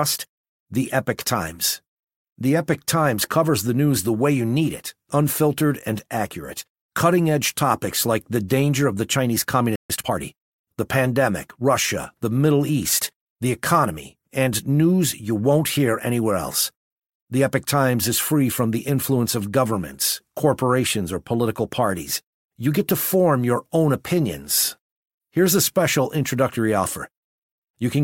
trust? The Epoch Times. The Epoch Times covers the news the way you need it, unfiltered and accurate. Cutting edge topics like the danger of the Chinese Communist Party, the pandemic, Russia, the Middle East, the economy, and news you won't hear anywhere else. The Epoch Times is free from the influence of governments, corporations, or political parties. You get to form your own opinions. Here's a special introductory offer. You can